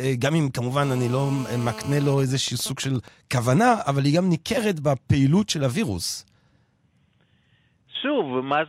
אה, גם אם כמובן אני לא מקנה לו איזשהו סוג של כוונה, אבל היא גם ניכרת בפעילות של הווירוס. שוב, מה